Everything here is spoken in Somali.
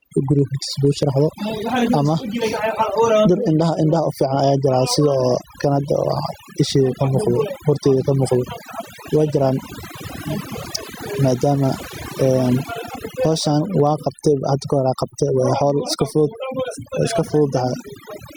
burburaya masoo kici